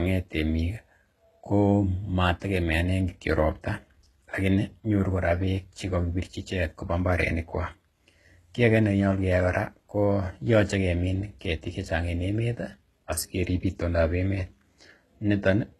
kang'et temik komatekemeanen kityo ropta, lakini nyoru kora beek che kogibirchi icheget koba mbarenik kwak. Kiy age nenyolu keyai kora ko yoche kemin ketik che chang en emet asikerib itondab emet, niton